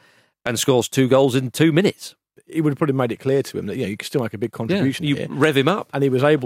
and scores two goals in two minutes it would have probably made it clear to him that you know you could still make a big contribution. Yeah, you here. rev him up, and he was able